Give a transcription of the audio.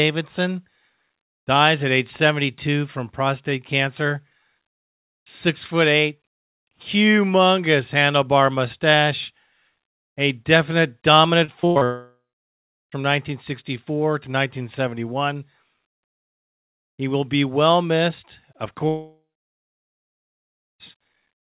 Davidson dies at age 72 from prostate cancer. Six foot eight, humongous handlebar mustache, a definite dominant force from 1964 to 1971. He will be well missed. Of course,